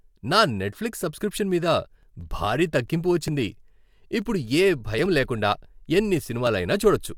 నా Netflix subscription మీద భారీ తగ్గింపు వచ్చింది. ఇప్పుడు ఏ భయం లేకుండా ఎన్ని సినిమాలైనా చూడొచ్చు.